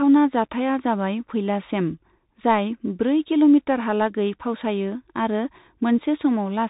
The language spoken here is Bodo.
जाथाइया जाबाय फैला सेम, जाय ब्रै किल'मिटारहालागै फावसायो आरो मोनसे समाव